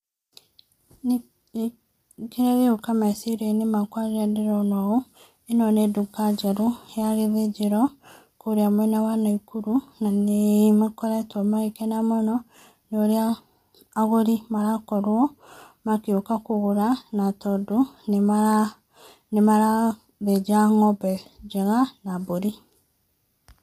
Niĩ kĩrĩa gĩgũka meciria-inĩ makwa rĩrĩa ndĩrona ũũ, ĩno nĩ nduka njerũ ya gĩthĩnjĩro kũrĩa mwena wa Naikuru na nĩ makoretwo magĩkena mũno nĩ ũrĩa agũri marakorwo magĩũka kũgũra na tondũ nĩmarathĩnja ng'ombe njega na mbũri.